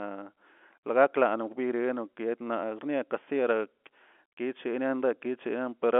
la gaklano biri nokedna rnekasiera kitsherenla kitcheen para